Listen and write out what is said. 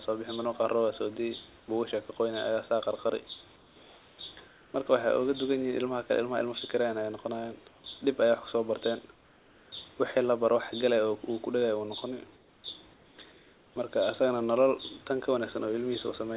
sobixi marmar qar rob aya sodii bugasha aya kaqoynayan asaga aya qarqari. Marka waxa oga duwanyihin ilmaha kale, ilmaha ilma fikirayan ayay noqonayan dib ayay wax kuso barten wixi labaro wax galay oo ukudegay ayay noqoni marka asaganah nolol tan kawanagsan ayu ilmihisa usameyni.